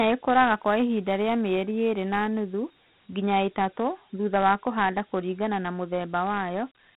ĩkũraga kwa ihinda rĩa mĩeri ĩĩrĩ na nuthu nginya itatũ thutha wa kũhanda kũringana na mũthemba wayo